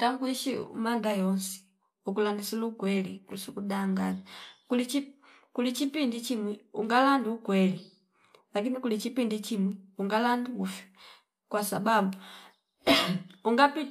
utakuishi umanda yonsi ukula nisilu kweli kusu kudanganya kuli chii kuli chipindi chimwi ungawa nuu ukweli lakini kuli chipindi chimwi ungalandi mufwi kwasababu unga